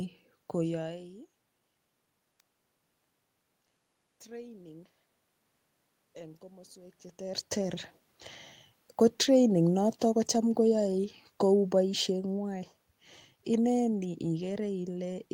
konyikoyoei training eng' komoswek cheterter ko training noto kocham koyoe kou boisheng'wai ineni ikere Ile